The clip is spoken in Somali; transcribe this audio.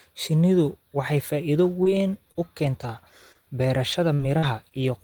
Shinnidu waxay faa'iido weyn u keentaa beerashada miraha iyo